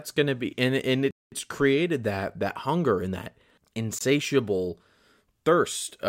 going to be, and, and it's created that, that hunger and that insatiable thirst